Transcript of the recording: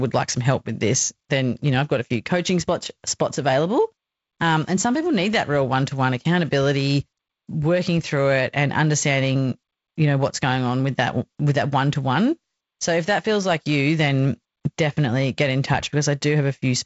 would like some help with this, then, you know, I've got a few coaching spots, spots available. Um, and some people need that real one to one accountability, working through it and understanding, you know, what's going on with that, with that one to one. So if that feels like you, then definitely get in touch because I do have a few